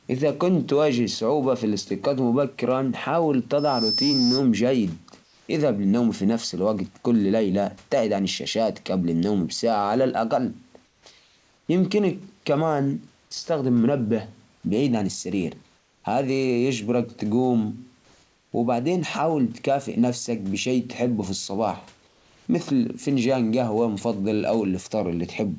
يا صديقي، إذا تبغى تستيقظ بدري، حاول تنام بدري كمان. خلك تحط لك روتين قبل النوم، مثل القراءة أو الاسترخاء. وكمان حاول تضبط منبه بعيد عن سريرك، عشان تضطر تقوم وتطفيه. فكر في الأشياء التي تنتظرك في الصباح، زي فطورك المفضل أو الوقت مه الاصدقاء، حتكون بداية يومك